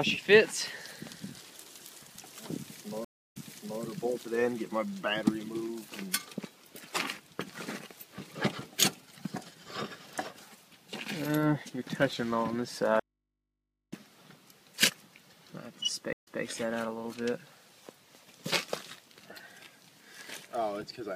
she fits. Motor bolted in, get my battery moved. And... Uh, you're touching all on this side. I have to space that out a little bit. Oh, it's because I